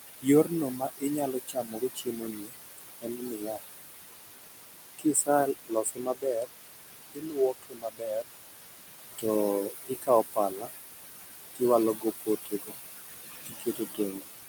Yorno ma inyalo chamo go chiemo ni en niya, kisalose maber ,iluoke maber to ikawo pala tiwalo go pote go tiketo tenge